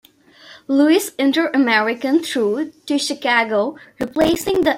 Louis "Inter-American" through to Chicago, replacing the